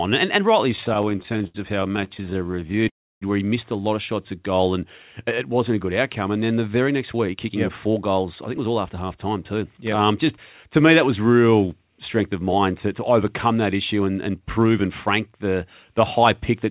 and, and rightly so in terms of how matches are reviewed where he missed a lot of shots at goal and it wasn't a good outcome and then the very next week kicking yep. four goals I think it was all after half time too. Yep. Um, just to me that was real strength of mind to, to overcome that issue and, and prove and frank the the high pick that